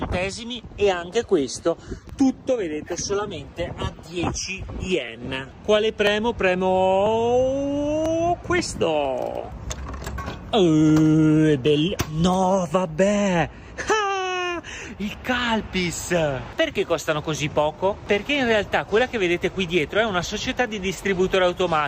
centesimi e anche questo tutto vedete solamente a 10 yen. Quale premo? Premo questo. Oh, è No, vabbè. Ah, il Calpis! Perché costano così poco? Perché in realtà quella che vedete qui dietro è una società di distributori automatici